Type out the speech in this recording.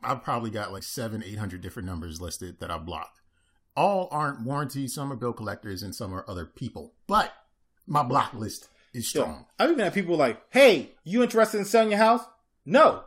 I've probably got like seven, 800 different numbers listed that I blocked. All aren't warranties. Some are bill collectors and some are other people. But my block list is strong. Yo, I've even had people like, hey, you interested in selling your house? No.